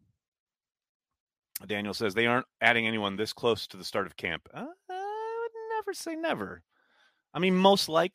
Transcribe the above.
Daniel says they aren't adding anyone this close to the start of camp. Uh, I would never say never. I mean, most likely